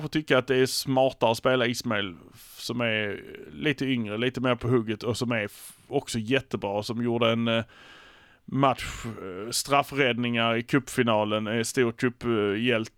tycka att det är smartare att spela Ismail som är lite yngre, lite mer på hugget och som är också jättebra. Som gjorde en eh, match, eh, straffräddningar i cupfinalen, är stor cuphjälte.